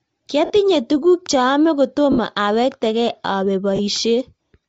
Kyatinye tuguk chaame kotomo awektegei awo boishiet